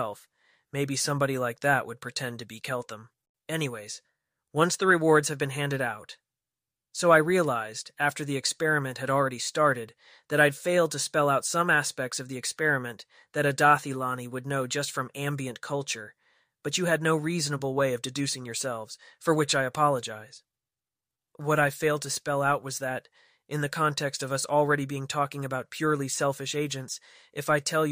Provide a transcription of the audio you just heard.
maybe somebody like that would pretend to be Keltham. Anyways, once the rewards have been handed out, so I realized, after the experiment had already started, that I'd failed to spell out some aspects of the experiment that a Dath Ilani would know just from ambient culture, but you had no reasonable way of deducing yourselves, for which I apologize. What I failed to spell out was that, in the context of us already being talking about purely selfish agents, if I tell you